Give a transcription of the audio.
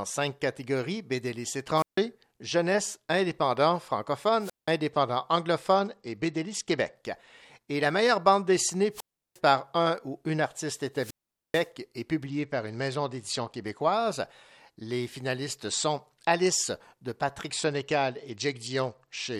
cinq catégories BDLIS étrangers, jeunesse, indépendant francophone, indépendant anglophone et BDLIS Québec. Et la meilleure bande dessinée par un ou une artiste établie Québec et publiée par une maison d'édition québécoise. Les finalistes sont Alice de Patrick Sénécal et Jack Dion chez